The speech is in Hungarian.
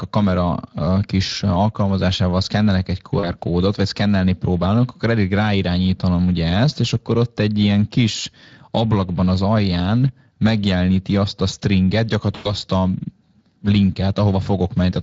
a kamera kis alkalmazásával szkennelek egy QR kódot, vagy szkennelni próbálnak, akkor elég ráirányítanom ugye ezt, és akkor ott egy ilyen kis ablakban az alján megjeleníti azt a stringet, gyakorlatilag azt a linket, ahova fogok menni. Tehát